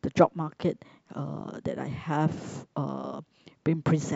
the job market uh that I have uh been